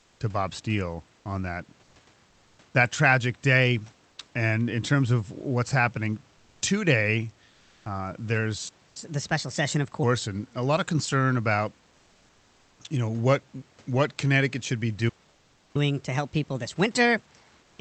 to Bob Steele on that that tragic day. And in terms of what's happening today, uh, there's the special session, of course, and a lot of concern about, you know, what what Connecticut should be doing to help people this winter,